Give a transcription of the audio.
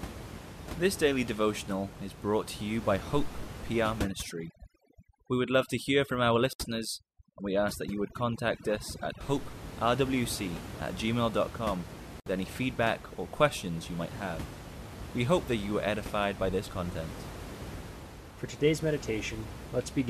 This daily devotional is brought to you by Hope PR Ministry. We would love to hear from our listeners, and we ask that you would contact us at hoperwc at gmail.com with any feedback or questions you might have. We hope that you were edified by this content. For today's meditation, let's begin